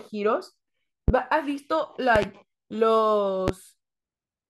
giros. Ba- ¿Has visto like, los